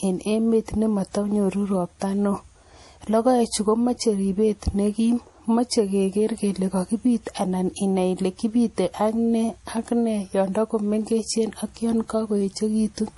ko emet nemotonyoru ropta neo .Logoechu komoche ripet nekim, moche keger kele kokibiit inai Ile kibite ak nee ak nee yon tokomengechen ak yon kakoyeekitun.